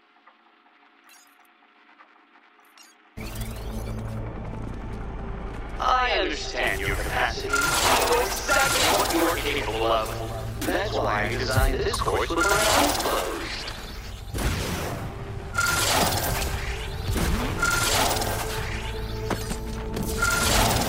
I understand your capacity. I know exactly what you are capable of. That's why I designed this course with my eyes closed.